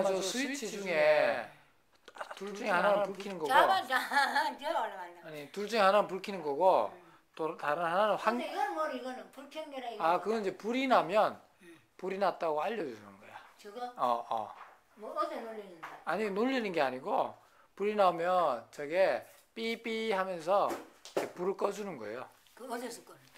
엄마 저 스위치 중에 둘 중에 하나는 불키는 거고. 아니 둘 중에 하나는 불키는 거고 음. 또 다른 하나는 환. 근데 이건 뭐 이거는 불편견에. 아 그건 이제 불이 나면 음. 불이 났다고 알려주는 거야. 저거? 어 어. 뭐 어제 놀리는데? 아니 놀리는 게 아니고 불이 나면 저게 삐삐 하면서 불을 꺼주는 거예요. 그 어디서 꺼?